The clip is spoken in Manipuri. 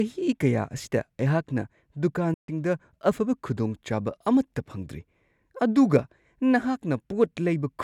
ꯆꯍꯤ ꯀꯌꯥ ꯑꯁꯤꯗ ꯑꯩꯍꯥꯛꯅ ꯗꯨꯀꯥꯟꯁꯤꯡꯗ ꯑꯐꯕ ꯈꯨꯗꯣꯡꯆꯥꯕ ꯑꯃꯠꯇ ꯐꯪꯗ꯭ꯔꯤ ꯑꯗꯨꯒ ꯅꯍꯥꯛꯅ ꯄꯣꯠ ꯂꯩꯕ